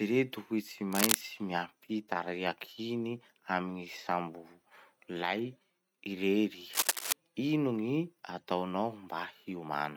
hoe tsy maintsy miampita riaky igny amy sambo lay irery iha. Ino gny ataonao mba hiomana?